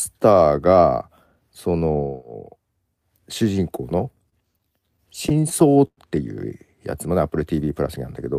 スターが、その、主人公の、真相っていうやつもね、Apple TV プラスにあるんだけ